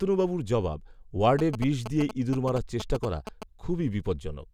শান্তনুবাবুর জবাব, ওয়ার্ডে বিষ দিয়ে ইঁদুর মারার চেষ্টা করা, খুবই বিপজ্জনক